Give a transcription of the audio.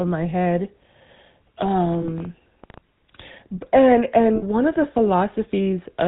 of my head. Um, and and one of the philosophies